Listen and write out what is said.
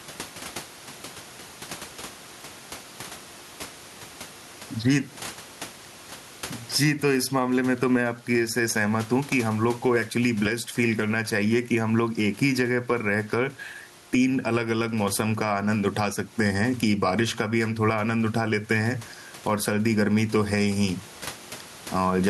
जी जी तो इस मामले में तो मैं आपकी से सहमत हूँ कि हम लोग को एक्चुअली ब्लेस्ड फील करना चाहिए कि हम लोग एक ही जगह पर रहकर तीन अलग अलग मौसम का आनंद उठा सकते हैं कि बारिश का भी हम थोड़ा आनंद उठा लेते हैं और सर्दी गर्मी तो है ही और